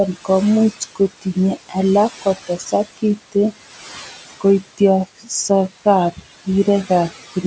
komuch kotiny alan kotesak kiten koitosiekab rirekab